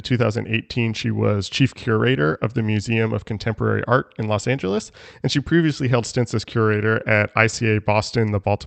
2018, she was chief curator of the Museum of Contemporary Art in Los Angeles, and she previously held stints as curator at ICA Boston, the Baltimore